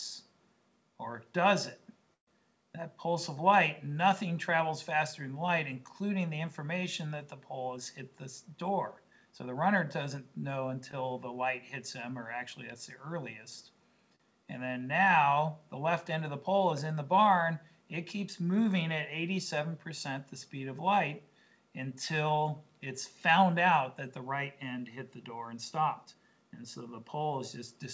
or does it? That pulse of light, nothing travels faster than light, including the information that the pole has hit this door. So the runner doesn't know until the light hits him, or actually that's the earliest. And then now the left end of the pole is in the barn. It keeps moving at 87% the speed of light until it's found out that the right end hit the door and stopped. And so the pole is just